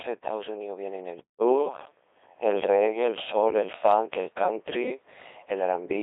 Estaus Uníus vienin el blues, el reggae, el soul, el funk, el country, el R&B,